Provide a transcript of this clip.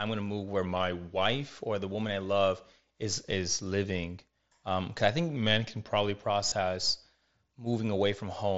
I'm going to move where my wife or the woman I love is is living." Um, cause I think men can probably process moving away from home